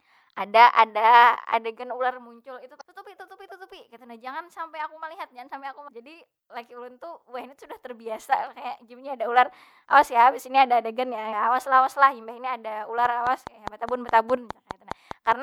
Ada- ada- ada kan ular muncul, itu tutupi- tutupi- tutupi kaytu nah. Jangan sampai aku malihat. Jangan sampai aku Jadi laki ulun tu wahini sudah terbiasa nang kaya ajin ni ada ular, awas ya abis ini ada adegan ya. Ada awas lah awas lah, imbah ini ada ular awas. Kaya betabun- betabun tah kaytu nah. Karena